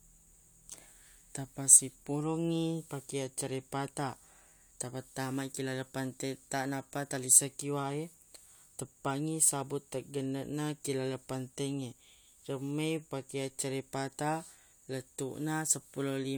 Tapassippulungngi pakeang carepa taq tapattama ki laleng panteng taq nappa talise ki wae teppangngi sabung teggenneq na ki laleng pantengnge remme pakeang carepa taq lettuq na seppulo